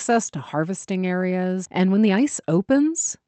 access to harvesting areas, and when the ice opens,